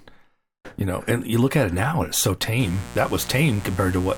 you know, and you look at it now and it's so tame. That was tame compared to what